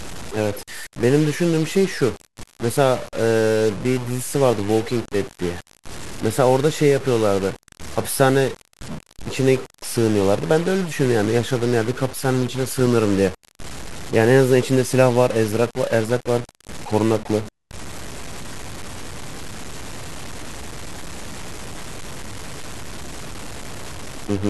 evet benim düşündüğüm şey şu. Mesela e, bir dizisi vardı Walking Dead diye. Mesela orada şey yapıyorlardı. Hapishane içine sığınıyorlardı. Ben de öyle düşünüyorum yani yaşadığım yerde hapishanenin içine sığınırım diye. Yani en azından içinde silah var, ezrak var, erzak var, korunaklı. Hı hı.